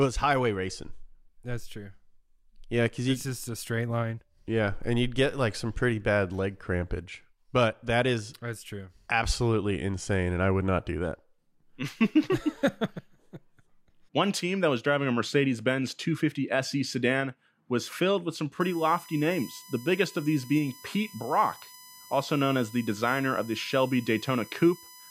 was highway racing. That's true. Yeah, because it's just a straight line. Yeah, and you'd get like some pretty bad leg crampage. But that is that's true. Absolutely insane, and I would not do that. One team that was driving a Mercedes Benz 250 SE sedan was filled with some pretty lofty names. The biggest of these being Pete Brock, also known as the designer of the Shelby Daytona Coupe.